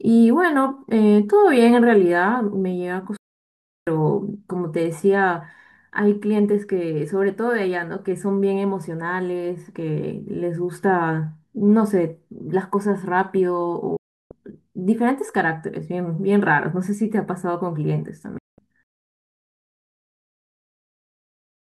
Y bueno, eh, todo bien en realidad, me llega a pero como te decía, hay clientes que, sobre todo de allá, ¿no? Que son bien emocionales, que les gusta, no sé, las cosas rápido o diferentes caracteres, bien, bien raros. No sé si te ha pasado con clientes también.